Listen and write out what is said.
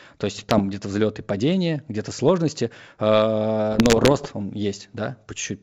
то есть там где-то взлеты, падения, где-то сложности, э, но рост он есть, да, по чуть-чуть